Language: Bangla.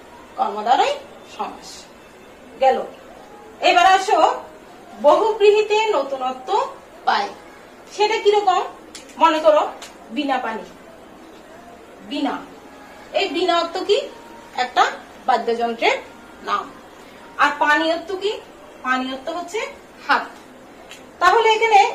কর্মদ্বারই সমাস গেল এবার আসো বহুগৃহীতে নতুনত্ব পায় সেটা কিরকম মনে করো বিনা পানি বিনা এই বিনা অর্থ কি একটা বাদ্যযন্ত্রের নাম আর পানি অর্থ কি পানি অর্থ হচ্ছে হাত তাহলে এখানে